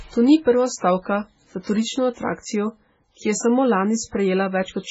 To ni prva stavka za turistično atrakcijo, ki je samo lani sprejela več kot